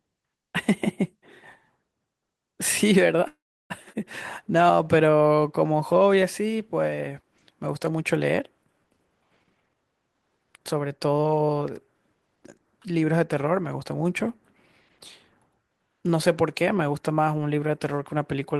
Sí, ¿verdad? No, pero como hobby así, pues me gusta mucho leer, sobre todo libros de terror, me gusta mucho. No sé por qué, me gusta más un libro de terror que una película